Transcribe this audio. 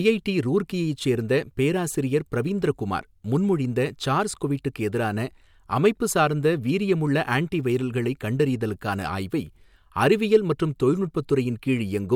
IIT ரூர்க்கியைச் சேர்ந்த பேராசிரியர் பிரவீந்திர குமார் முன்மொழிந்த சார்ஸ் கொவிட்டுக்கு எதிரான அமைப்பு சார்ந்த வீரியமுள்ள ஆன்டிவைரல்களைக் கண்டறிதலுக்கான ஆய்வை, அறிவியல் மற்றும் தொழில்நுட்பத் துறையின் கீழ் இயங்கும்